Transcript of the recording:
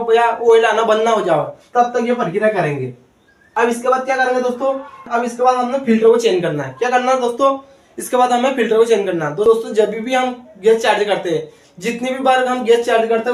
या ऑयल आना बंद ना हो जाओ तब तक ये प्रक्रिया करेंगे अब इसके बाद क्या करेंगे दोस्तों अब इसके बाद हमने फिल्टर को चेंज करना है क्या करना है दोस्तों इसके बाद हमें फिल्टर को चेंज करना है तो दोस्तों जब भी हम गैस चार्ज करते हैं जितनी भी बार हम गैस चार्ज करते हैं